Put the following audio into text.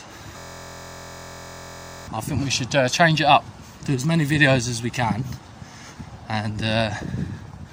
I think we should uh, change it up, do as many videos as we can, and uh,